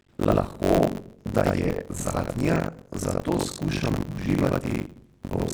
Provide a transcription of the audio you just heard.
Lahko, da je zadnja, zato skušam uživati v